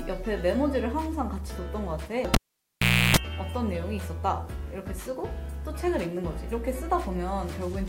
옆에 메모지를 항상 같이 뒀던 것 같아. 그 어떤 내용이 있었다 이렇게 쓰고 또 책을 읽는 거지 이렇게 쓰다 보면 결국엔